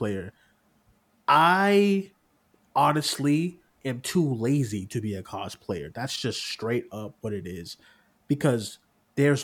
I honestly am too lazy to be a cosplayer. That's just straight up what it is, because there's